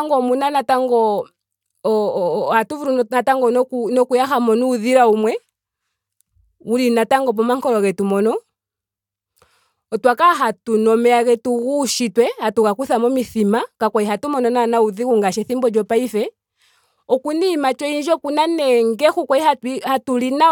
omuna natango o- o- ohatu vulu natango noku noku yahamo nuudhila wumwe. wuli natango momankolo getu mono. Otwa kala hatu nu omeya getu guunshitwe hatu ga kutha momithima. Kakwali hatu mono naana uudhigu ngaashi pethimbo lyopaife. Okuna iiyimati oyindji. okuna noongehu kwali hatu hatu li nawa